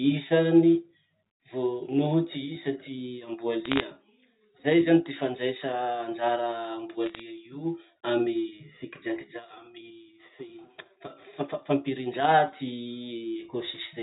isany vo, noho ty isa ty amboa lia. Zay zany ty ifandraisa anjara amboa lia io amy fikojakojà amy fi- fa fampirindra ty ekosisitemotsika